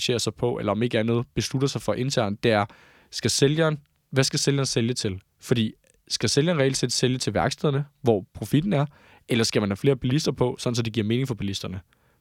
sig på, eller om ikke andet beslutter sig for internt, det er, skal sælgeren, hvad skal sælgeren sælge til? Fordi skal sælgeren reelt set sælge til værkstederne, hvor profitten er, eller skal man have flere bilister på, sådan så det giver mening for bilisterne?